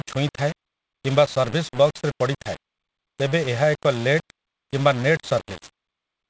ଛୁଇଁଥାଏ କିନ୍ତୁ ସର୍ଭିସ୍ ବକ୍ସରେ ପଡ଼ିଥାଏ, ତେବେ ଏହା ଏକ ଲେଟ୍ କିମ୍ବା ନେଟ୍ ସର୍ଭିସ୍,